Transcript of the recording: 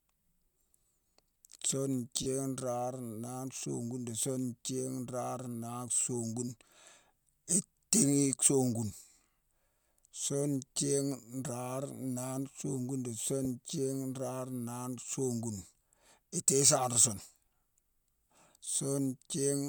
Sune, nthiigh, nraare, naane, songune, di sune thiigh, nraare, naane, songune, itééghi songune. Sune, nthiigh, nraare, naane, songune, di sune thiigh, nraare, naane, songune, itééghi saarasune. Sune, nthiigh,